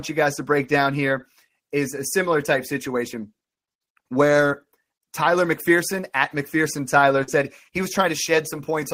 want you guys to break down here is a similar type situation where Tyler McPherson at McPherson Tyler said he was trying to shed some points